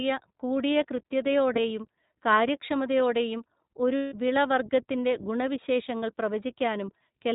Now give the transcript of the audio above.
കൂടിയ കൃത്യതയോടെയും കാര്യക്ഷമതയോടെയും ഒരു വിളവർഗ്ഗത്തിൻ്റെ ഗുണവിശേഷങ്ങൾ പ്രവചിക്കുവാനും